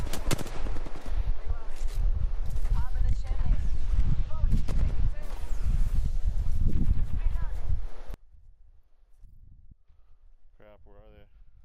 Crap, where are they?